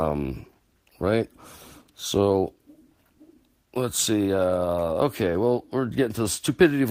um, right? So let's see. Uh, okay, well, we're getting to the stupidity of